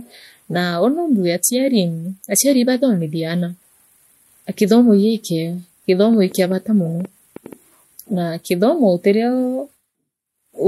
naa uuni noumbuge achiari iibathomithie ana kithomo igikiega kithomo ikia bata mono naa kithomo utirioo